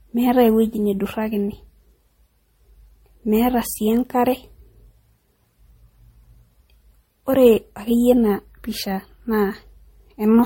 ewueji neidurakini. meeta sii enkare. ore akeyie enapa pisha naa Eno